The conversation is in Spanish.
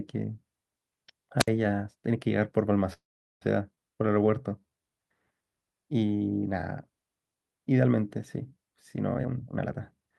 A ella tienes que llegar por Balmaceda, por el aeropuerto. Y nada, idealmente, sí. Si no, es un- una lata.